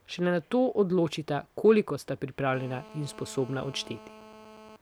Šele nato določita, koliko sta pripravljena in sposobna odšteti.